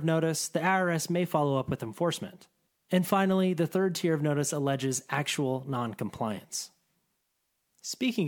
notice, the IRS may follow up with enforcement. And finally, the third tier of notice alleges actual noncompliance. Speaking